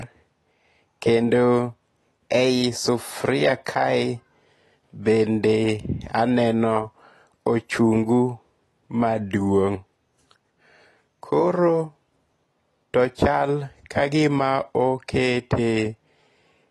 kendo e yi sufuria kae bende aneno ochungu maduong', koro to chal ka gima oketie